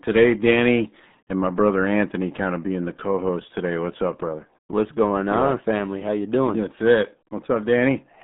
Today, Danny and my brother Anthony kind of being the co-host today. What's up, brother? What's going on, yeah. family? How you doing? That's it. What's up, Danny?